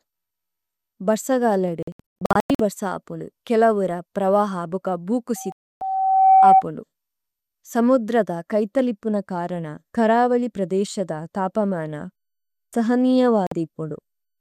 ബര്സഗാലാഡു ബാരീ ബര്സാപുലു, കലവര പരവാഹാ ബുകാ ബൂകുസിതാ ആപുലു। സമുദ്രദ കഈതലിപ്പുന കാരണാ, കരാവലീ പ്രദേശദാ താപമാനാ, സഹനിയവാധീ പുലു।